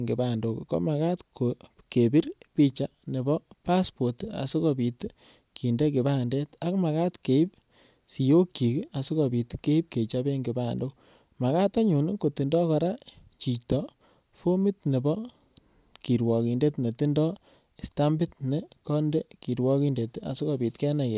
kibandok ii ko makat ko kebir picha nebo passport asikopit kinde kibandet ako makat keib siyokyik ii asikopit keib kechoben kibandok makat anyun koraa kotindo chito formit nebo kirwogindet ne tindo stampit ne konde kirwogindet ii asi kenai